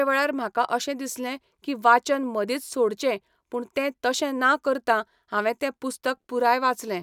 वेळार म्हाका अशें दिसलें की वाचन मदींच सोडचें पूण तें तशें ना करता हांवें तें पुस्तक पूराय वाचलें.